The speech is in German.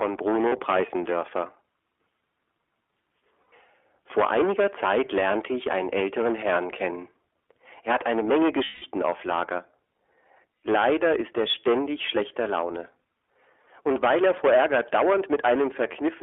von Bruno Preisendörfer Vor einiger Zeit lernte ich einen älteren Herrn kennen. Er hat eine Menge Geschichten auf Lager. Leider ist er ständig schlechter Laune und weil er vor Ärger dauernd mit einem verkniffenen